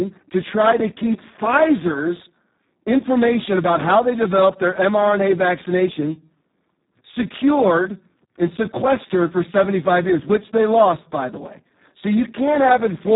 to try to keep Pfizer's information about how they developed their mRNA vaccination secured and sequestered for 75 years, which they lost, by the way. So you can't have informed